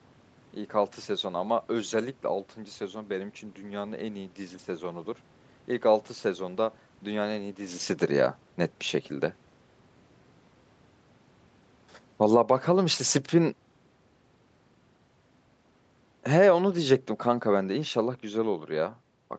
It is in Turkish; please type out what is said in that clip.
İlk 6 sezon ama özellikle altıncı sezon benim için dünyanın en iyi dizi sezonudur. İlk 6 sezonda dünyanın en iyi dizisidir ya net bir şekilde. Valla bakalım işte Spin. He onu diyecektim kanka ben de. İnşallah güzel olur ya. Bakalım